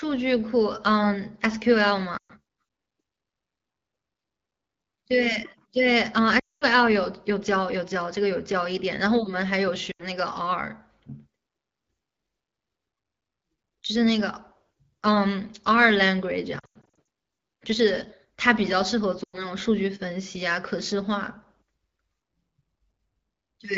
据库，嗯，SQL 嘛。对对，嗯，SQL 有有教有教这个有教一点，然后我们还有学那个 R，就是那个嗯 R language 啊，就是它比较适合做种数据分析啊、可视化。对，